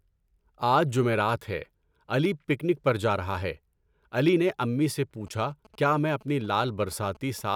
آج جمعرات ہے، علی پکنک پر جا رہا ہے، علی نے امّی سے پوچھا کیا میں اپنی لال برساتی